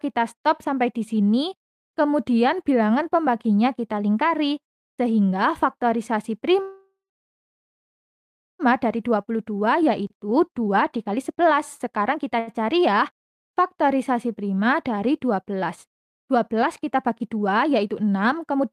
kita stop sampai di sini Kemudian bilangan pembaginya kita lingkari, sehingga faktorisasi prima dari 22 yaitu 2 dikali 11. Sekarang kita cari ya, faktorisasi prima dari 12. 12 kita bagi 2 yaitu 6,